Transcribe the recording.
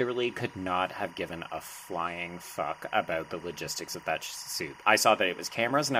could not have given a flying fuck about the logistics of that suit. I saw that it was cameras, and I